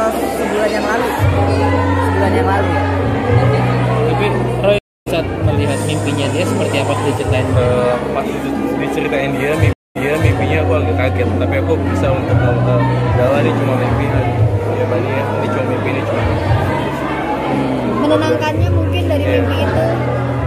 ah, yang lalu sebulan yang lalu ya tapi Roy saat melihat mimpinya dia seperti apa diceritain uh, pas diceritain dia mimpinya aku agak kaget tapi aku bisa untuk uh, jalan ini cuma mimpi ya bani ya ini cuma mimpi ini cuma hmm, menenangkannya mungkin dari yeah. mimpi itu